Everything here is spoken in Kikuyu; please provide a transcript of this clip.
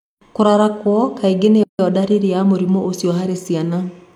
Kũrarako kaingĩ niyo dariri ya mũrimũ ucio harĩ ciana.